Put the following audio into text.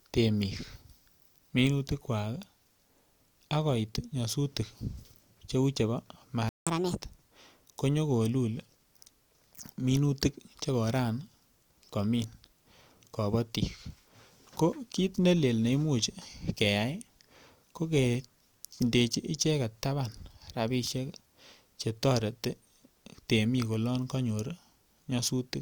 temik minutikwak ak koit nyasutik Cheu chebo maranet konyo kolul minutik Che Koran komin kabatik ko kit ne lel ne Imuch keyai ko kindechi icheget taban rabisiek Che toreti temik olon kanyor nyasutik